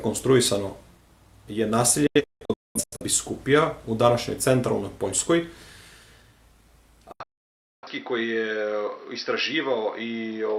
rekonstruisano, je naselje kod mesta Biskupija u današnjoj centralnoj Poljskoj, a koji je istraživao i ovaj